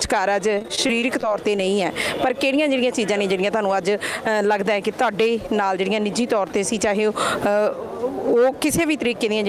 ਵਿਚਕਾਰ ਅਜ ਸਰੀਰਕ ਤੌਰ ਤੇ ਨਹੀਂ ਹੈ ਪਰ ਕਿਹੜੀਆਂ ਜਿਹੜੀਆਂ ਚੀਜ਼ਾਂ ਨੇ ਜਿਹੜੀਆਂ ਤੁਹਾਨੂੰ ਅੱਜ ਲੱਗਦਾ ਹੈ ਕਿ ਤੁਹਾਡੇ ਨਾਲ ਜਿਹੜੀਆਂ ਨਿੱਜੀ ਤੌਰ ਤੇ ਸੀ ਚਾਹੇ ਉਹ ਕਿਸੇ ਵੀ ਤਰੀਕੇ ਦੀਆਂ